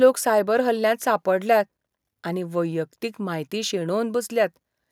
लोक सायबर हल्ल्यांत सांपडल्यात आनी वैयक्तीक म्हायती शेणोवन बसल्यात